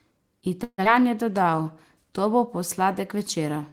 Italijan je dodal: "To bo posladek večera.